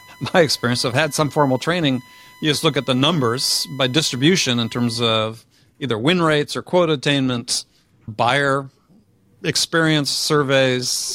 my experience have had some formal training. You just look at the numbers by distribution in terms of either win rates or quota attainment, buyer experience surveys.